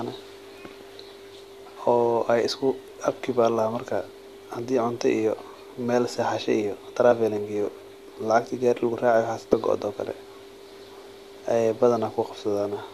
eh oo upkeep aya ladaha marka hadi cunto iyo meel sexasho iyo travelling hadey koodo ayey isticmlan